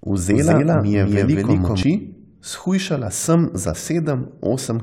Vzela mi je veliko moči, shujšala sem za sedem, osem